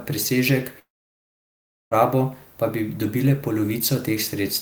presežek porabo, pa bi dobile polovico teh sredstev.